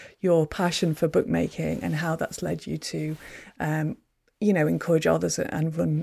your passion for bookmaking and how that's led you to, um, you know, encourage others and run